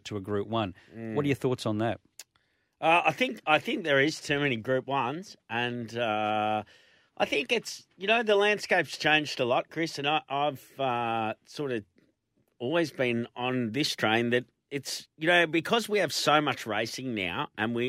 to a Group 1. Mm. What are your thoughts on that? Uh, I think I think there is too many Group Ones, and uh, I think it's you know the landscape's changed a lot, Chris, and I, have uh, sort of always been on this train that it's you know because we have so much racing now, and we